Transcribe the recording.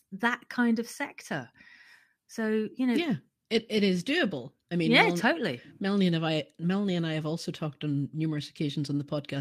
that kind of sector. So you know, yeah, it, it is doable. I mean, yeah, Mel- totally. Melanie and I, Melanie and I have also talked on numerous occasions on the podcast